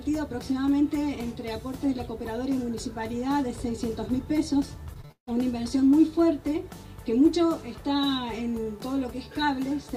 aproximadamente entre aportes de la cooperadora y municipalidad de 600 mil pesos, una inversión muy fuerte, que mucho está en todo lo que es cable, se